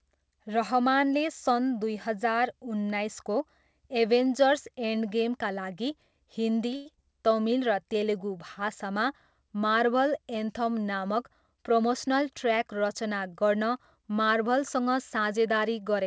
रहमानले सन् दुई हजार उन्नाइसको एभेन्जर्स एन्डगेमका लागि हिन्दी, तमिल र तेलुगु भाषामा मार्भल एन्थम नामक प्रोमोसनल ट्रयाक रचना गर्न मार्भलसँग साझेदारी